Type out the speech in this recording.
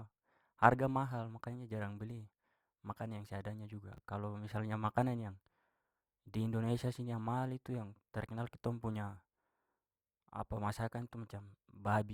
harga mahal, makanya jarang beli, makan yang seadanya juga. Kalau misalnya makanan yang di indonesia sini yang mahal itu yang terkenal kitong punya masakan itu macam babi